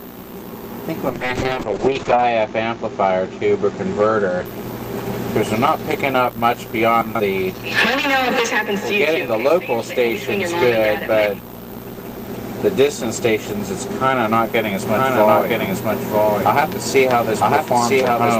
I think we may have a weak IF amplifier tube or converter because we're not picking up much beyond the. Let me know if this happens to you. Getting the local station's good, but the distant stations, it's kind of not getting as much volume. I'll have to see how this performs at home to see